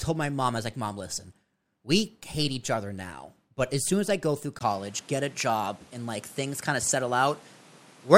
told my mom, I was like, Mom, listen, we hate each other now, but as soon as I go through college, get a job, and like things kind of settle out, we're